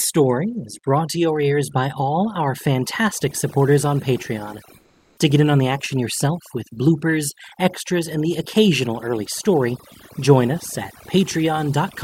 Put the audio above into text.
story is brought to your ears by all our fantastic supporters on Patreon. To get in on the action yourself with bloopers, extras, and the occasional early story, join us at patreon.com